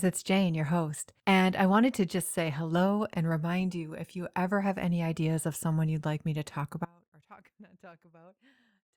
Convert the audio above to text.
it's Jane, your host. And I wanted to just say hello and remind you if you ever have any ideas of someone you'd like me to talk about